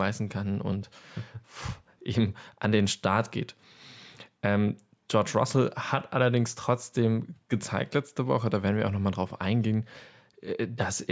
schmeißen kann und eben an den Start geht. Ähm, George Russell hat allerdings trotzdem gezeigt letzte Woche, da werden wir auch nochmal drauf eingehen, äh, dass